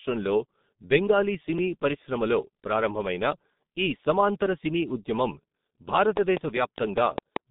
రాష్ట్రంలో బెంగాలీ సినీ పరిశ్రమలో ప్రారంభమైన ఈ సమాంతర సినీ ఉద్యమం భారతదేశ వ్యాప్తంగా